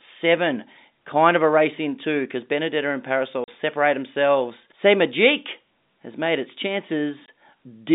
seven. Kind of a race in two because Benedetta and Parasol separate themselves. Say Magique has made its chances